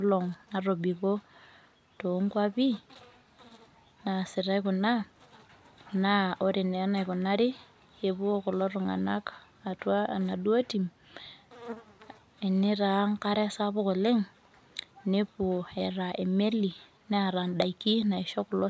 natobiko tonkwapi, naasitai kuna, naa ore naa enaikunari, kepuo kulo tung'anak atua enaduo tim, ene taa enkare sapuk oleng, nepuo eeta emeli neeta daiki naisho kulo